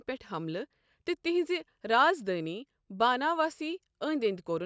پیٹھ حملہٕ تہٕ تہنزِ رازدانہِ باناواسی ٲندۍ ٲندۍ کورُن